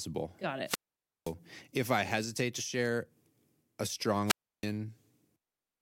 accessible. Got it. if I hesitate to share a strong opinion